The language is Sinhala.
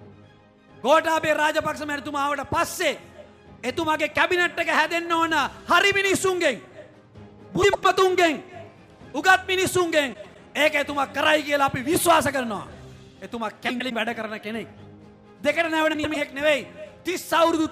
ගෝටාබේ රාජපක්ෂ මැරතුමාවට පස්සේ එතුමාගේ කැබිනට් එක හැදෙන්න ඕන හරි මිනිස්සුන්ගෙන් බුද්ධිමතුන්ගෙන් උගත් මිනිස්සුන්ගෙන් ඒක එතුමා කරයි කියලා අපි විශ්වාස කරනවා. එතුමා කැලින් වැඩ කරන කෙනෙක්. දෙකට නැවන මිනිහෙක් නෙවෙයි. තිස් අවුරුදු